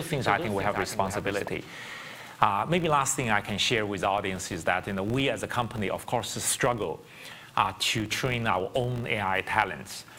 So those things I think we have responsibility. Uh, maybe last thing I can share with the audience is that you know, we as a company, of course, struggle uh, to train our own AI talents.